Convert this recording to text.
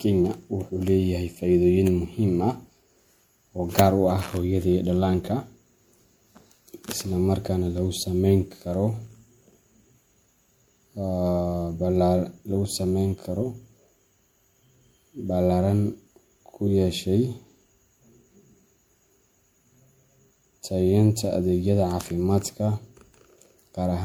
Kenya wuxuu leeyahay faa’iidooyin muhiim ah oo gaar u ah hooyada iyo dhallaanka, isla markaana saameyn ballaaran ku yeeshay tayeynta adeegyada caafimaadka, gaar